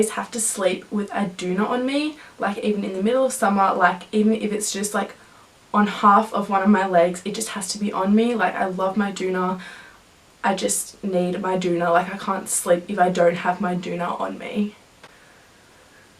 have to sleep with a doona on me, like even in the middle of summer, like even if it's just like on half of one of my legs, it just has to be on me. Like I love my doona. I just need my doona. Like I can't sleep if I don't have my doona on me.